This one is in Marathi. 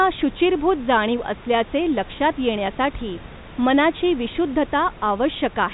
शुचिर्भूत जाणीव असल्याचे लक्षात येण्यासाठी, मनाची विशुद्धता आवश्यक